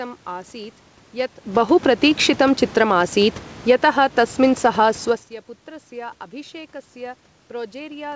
आसीत्, यत् बहुप्रतीक्षितं चित्रम् आसीत्, यतः तस्मिन् सः स्वस्य पुत्रस्य अभिषेकस्य प्रोजेरिया